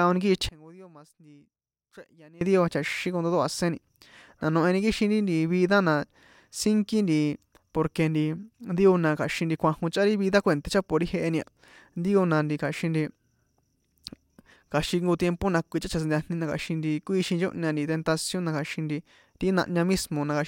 kii tejn jnko dio mas nti chrèhyani dio chaxín con todo a̱séni na noehni kixin ri nti vida na sínki nti porque nti dio na kja̱xin nti kjuajon chꞌán ri vida kue̱nté chꞌán por ri jeheni dio na kja̱xin kja̱xin jnko tiempo na kui chꞌán chjasintajni na kja̱xin kꞌuixin nchóhña tetancion na kja̱xin ti jínahña mismo na kja̱xin